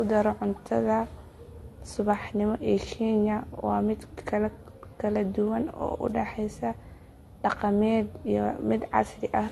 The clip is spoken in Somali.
daro, cuntada subaxnimo ee kenya waa mid kala duwan oo u dhaxaysa dhaqameed iyo mid casri ah